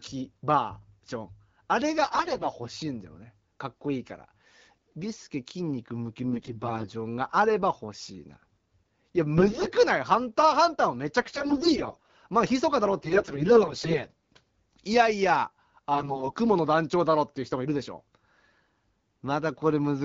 キバージョン。あれがあれば欲しいんだよね。かっこいいから。ビスケ筋肉ムキムキバージョンがあれば欲しいな。いや、むずくないハンターハンターもめちゃくちゃむずいよ。まあ、ひそかだろっていうやつもいるだろうし、いやいや、あの、雲の団長だろっていう人もいるでしょ。まだこれ難